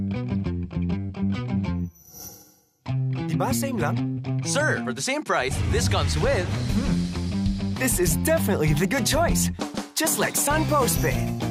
Di ba same lang? Sir, for the same price, this comes with... Hmm. This is definitely the good choice. Just like Sun Postpay.